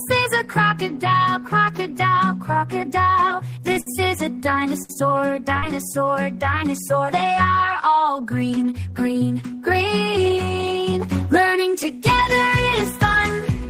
is a crocodile, crocodile, crocodile. This is a dinosaur, dinosaur, dinosaur. They are all green, green, green. Learning together is fun.